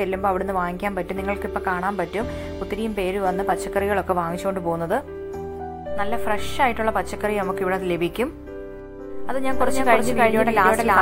ചെല്ലുമ്പോൾ അവിടുന്ന് വാങ്ങിക്കാൻ പറ്റും നിങ്ങൾക്കിപ്പോൾ കാണാൻ പറ്റും ഒത്തിരിയും പേര് വന്ന് പച്ചക്കറികളൊക്കെ വാങ്ങിച്ചുകൊണ്ട് പോകുന്നത് നല്ല ഫ്രഷ് ആയിട്ടുള്ള പച്ചക്കറി നമുക്കിവിടെ ലഭിക്കും അത് ഞാൻ കുറച്ച് കഴിഞ്ഞ് വീഡിയോയുടെ ലാസ്റ്റിൽ